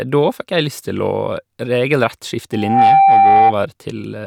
da fikk jeg lyst til å regelrett skifte linje og gå over til